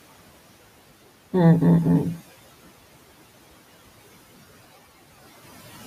Mm, mm, mm.